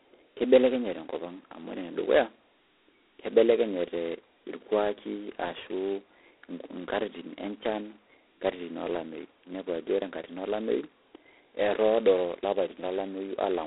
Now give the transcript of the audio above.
keibelekenye tenkopang' amu ore nedukuya keibelekenyate ilkwaaki ashuu inkatitin enchan inkatitin olameyu, inepu ajo ore nkatitin olameyu etoodoro ilapaitin olameyu aalang'u